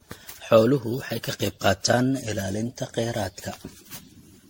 Xooluhu waxay ka qaybqaataan ilaalinta kheyraadka.